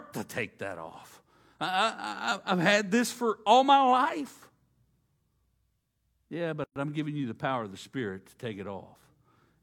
to take that off. I, have had this for all my life. Yeah, but I'm giving you the power of the Spirit to take it off.